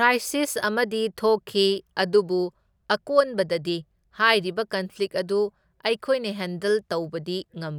crisis ꯑꯃꯗꯤ ꯊꯣꯛꯈꯤ, ꯑꯗꯨꯕꯨ ꯑꯀꯣꯟꯕꯗꯗꯤ ꯍꯥꯏꯔꯤꯕ ꯀꯟꯐ꯭ꯂꯤꯛ ꯑꯗꯨ ꯑꯩꯈꯣꯏꯅ ꯍꯦꯟꯗꯜ ꯇꯧꯕꯗꯤ